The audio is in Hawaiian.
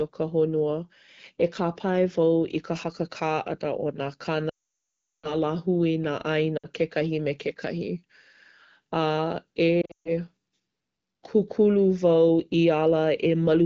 o ka honua, e kāpae wau i ka hakakā ʻana o nā kānaka lāhui nā ʻāina kekahi me kekahi. A e kūkulu wau i ala e